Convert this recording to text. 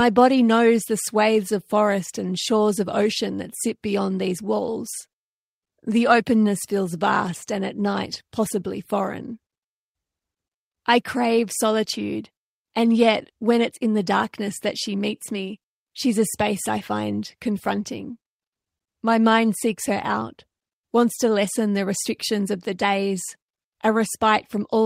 My body knows the swathes of forest and shores of ocean that sit beyond these walls. The openness feels vast and at night possibly foreign. I crave solitude and yet, when it's in the darkness that she meets me, she's a space I find confronting. My mind seeks her out, wants to lessen the restrictions of the days, a respite from all